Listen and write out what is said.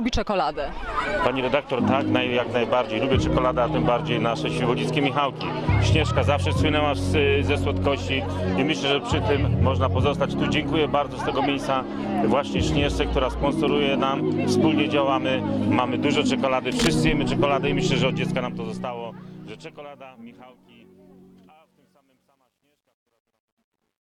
czekoladę? Pani redaktor, tak, naj, jak najbardziej. Lubię czekoladę, a tym bardziej nasze świebodzickie Michałki. Śnieżka zawsze słynęła z, ze słodkości i myślę, że przy tym można pozostać. Tu dziękuję bardzo z tego miejsca właśnie Śnieżce, która sponsoruje nam. Wspólnie działamy, mamy dużo czekolady, wszyscy jemy czekoladę i myślę, że od dziecka nam to zostało, że czekolada, Michałki, a w tym samym sama Śnieżka, która tu nam to produkuje.